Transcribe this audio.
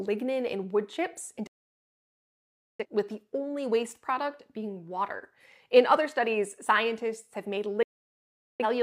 lignin in wood chips into with the only waste product being water. In other studies, scientists have made lignin